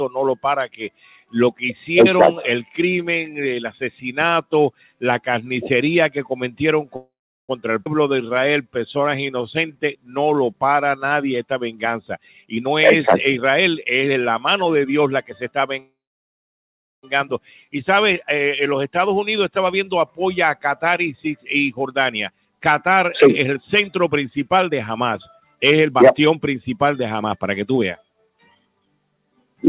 no lo para, que lo que hicieron, el crimen, el asesinato, la carnicería que cometieron contra el pueblo de Israel, personas inocentes, no lo para nadie esta venganza. Y no es Israel, es la mano de Dios la que se está vengando. Y sabes, eh, en los Estados Unidos estaba apoya a Qatar y, Jordania. Qatar es el centro principal de Hamas, es el bastión principal de Hamas, para que tú veas.